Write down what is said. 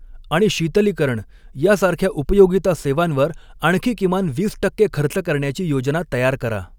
आणि शीतलीकरण यासारख्या उपयोगिता सेवांवर आणखी किमान वीस टक्के खर्च करण्याची योजना तयार करा.